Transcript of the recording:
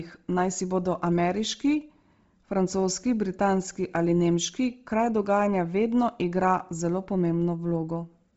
naj si bodo ameriški, francoski, britanski ali nemški, kraj dogajanja vedno igra zelo pomembno vlogo.